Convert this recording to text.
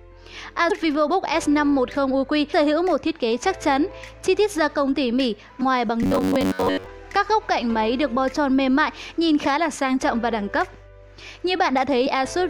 Asus VivoBook S510UQ sở hữu một thiết kế chắc chắn, chi tiết gia công tỉ mỉ ngoài bằng nhôm nguyên khối, các góc cạnh máy được bo tròn mềm mại, nhìn khá là sang trọng và đẳng cấp. Như bạn đã thấy Asus